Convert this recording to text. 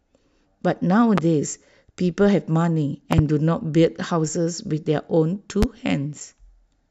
but nowadays people have money and do not build houses with their own two hands